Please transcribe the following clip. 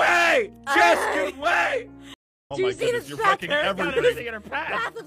away! Just get away! Oh Do my you see goodness, this you're path? fucking everything. in her path. Path of